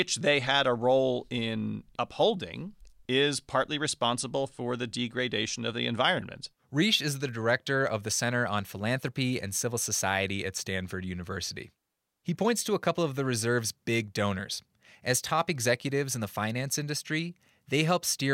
they had a role in upholding, is partly responsible for the degradation of the environment. Reich is the director of the Center on Philanthropy and Civil Society at Stanford University. He points to a couple of the reserve's big donors. As top executives in the finance industry, they help steer